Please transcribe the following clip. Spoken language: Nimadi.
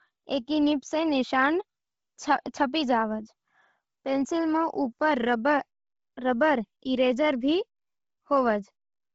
ई nib सै निशान छाप जवाज़। पेंसिल में ऊपर रबर इरेजर भी होवे है,